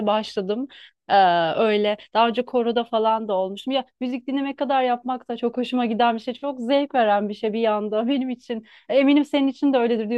başladım. Ee, öyle daha önce koroda falan da olmuştum. Ya müzik dinlemek kadar yapmak da çok hoşuma giden bir şey. Çok zevk veren bir şey bir yanda benim için. Eminim senin için de öyledir